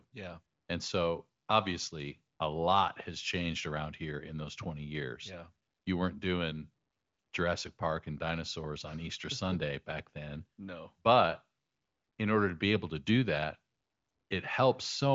Yeah. And so obviously a lot has changed around here in those 20 years. Yeah. You weren't doing Jurassic Park and dinosaurs on Easter Sunday back then. No. But in order to be able to do that, it helps so